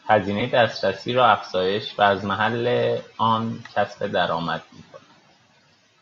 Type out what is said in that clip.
هزینه دسترسی را افزایش و از محل آن کسب درآمد میکند